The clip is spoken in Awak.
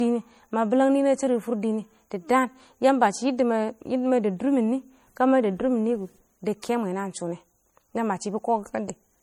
fʊr dɪɪn nɪ, dɪ daan, Yamba shɪ ma dəb dʊrmɪ nɪ kʊ, dəb kɛmwɛ naan shʊ wɔ, Yamba shɪnɪ kɔkɪkang dɛ,